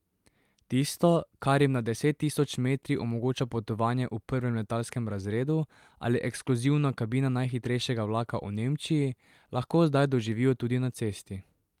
Tisto, kar jim nad deset tisoč metri omogoča potovanje v prvem letalskem razredu ali ekskluzivna kabina najhitrejšega vlaka v Nemčiji, lahko zdaj doživijo tudi na cesti.